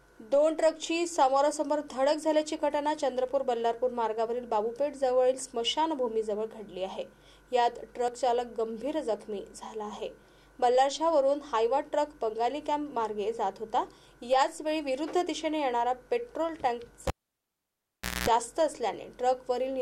दोन ट्रकची समोरासमोर धडक झाल्याची घटना चंद्रपूर बल्लारपूर मार्गावरील बाबूपेठ जवळील स्मशानभूमीजवळ घडली आहे यात ट्रक चालक गंभीर जखमी झाला आहे बल्लारशावरून हायवा ट्रक बंगाली कॅम्प मार्गे जात होता वेळी विरुद्ध दिशेने येणारा पेट्रोल टँकचा जास्त असल्याने ट्रकवरील